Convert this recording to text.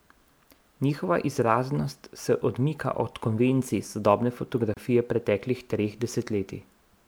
Njihova izraznost se odmika od konvencij sodobne fotografije preteklih treh desetletij.